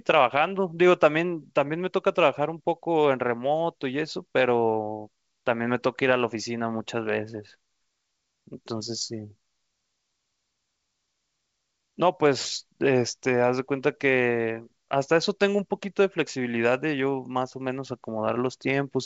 trabajando. Digo, también, también me toca trabajar un poco en remoto y eso, pero también me toca ir a la oficina muchas veces. Entonces sí. No, pues, este, haz de cuenta que hasta eso tengo un poquito de flexibilidad de yo más o menos acomodar los tiempos